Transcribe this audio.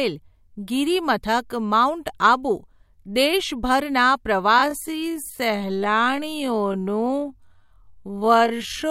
ગીરીમથક mount Abu દેશભરના પ્રવાસી સહેલાણીઓનું,